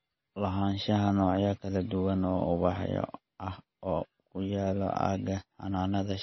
Lahaanshaha noocyo kala duwan oo ubaxyo ah oo ku yaal aagga xanaanada